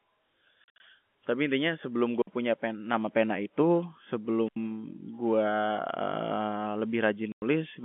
tapi intinya sebelum punya pen nama pena itu sebelum gue uh, lebih rajin nulis